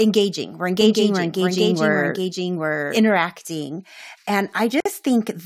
engaging, we're engaging, we're engaging, we're interacting. And I just think